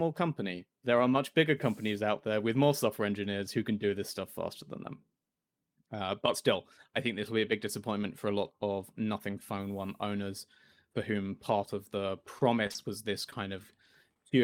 company. There are much bigger companies out there with more software engineers who can do this stuff faster than them. Uh, but still, I think this will be a big disappointment for a lot of Nothing Phone 1 owners for whom part of the promise was this kind of